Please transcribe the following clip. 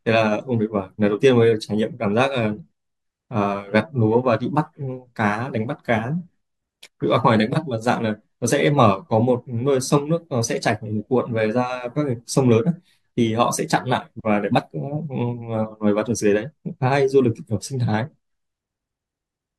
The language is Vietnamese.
thế là ông đấy bảo lần đầu tiên mới trải nghiệm cảm giác là à, gặt lúa và đi bắt cá đánh bắt cá cứ không phải đánh bắt mà dạng là nó sẽ mở có một nơi sông nước nó sẽ chảy cuộn về ra các cái sông lớn á. thì họ sẽ chặn lại và để bắt ừ, loài vật ở dưới đấy khá hay du lịch kiểu sinh thái